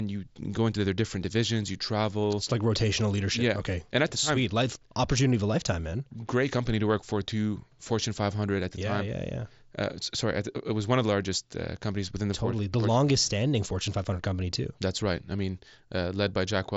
and you go into their different divisions. You travel. It's like rotational leadership. Yeah. Okay. And at the time, sweet life opportunity of a lifetime, man. Great company to work for, two Fortune 500 at the yeah, time. Yeah. Yeah. Uh, sorry, it was one of the largest uh, companies within the totally port, the port. longest standing Fortune 500 company too. That's right. I mean, uh, led by Jack